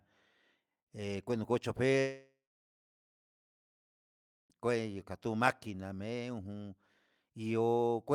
he kueni ko cofer gue tu maquina ye'e he jun ihó